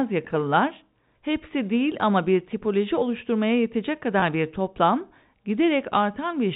yakalılar hepsi değil ama bir tipoloji oluşturmaya yetecek kadar bir toplam giderek artan bir